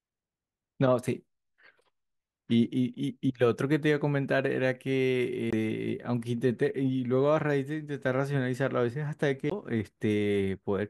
No, sí. Y, y, y, y lo otro que te iba a comentar era que, este, aunque intenté, y luego a raíz de intentar racionalizarlo, a veces hasta he querido, este, poder